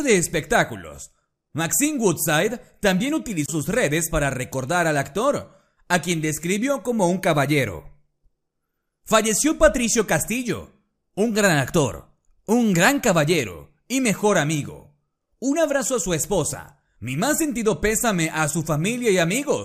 de espectáculos Maxine Woodside también utilizó sus redes para recordar al actor, a quien describió como un caballero. Falleció Patricio Castillo, un gran actor, un gran caballero y mejor amigo. Un abrazo a su esposa, mi más sentido pésame a su familia y amigos.